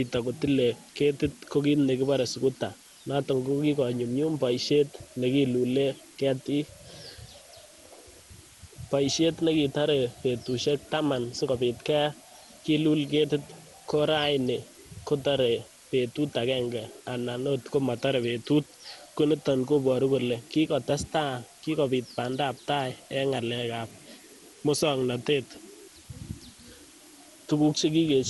chito kotile ketit kokit nekibore suguta noton kokikonyum boisiet nekilule ketik boisiet nekitore betusiek taman sikopit kilul ketit koraini kotore betu akenge anan oot komotore betut koniton koboru kole kikotestai kikopit pandab tai en ng'alekab muswoknatet tukuk chekikechop